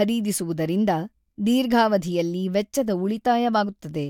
ಖರೀದಿಸುವುದರಿಂದ ದೀರ್ಘಾವಧಿಯಲ್ಲಿ ವೆಚ್ಚದ ಉಳಿತಾಯವಾಗುತ್ತದೆ.